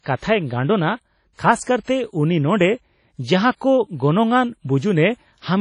ᱠᱟᱛᱷᱟᱭ ᱜᱟᱱᱰᱳᱱᱟ, ᱠᱷᱟᱥ ᱠᱟᱨᱛᱮ ᱩᱱᱤ ᱱᱚᱸᱰᱮ ᱡᱟᱦᱟᱸ ᱠᱚ ᱜᱚᱱᱚᱝᱟᱱ ᱵᱩᱡᱩᱱᱮ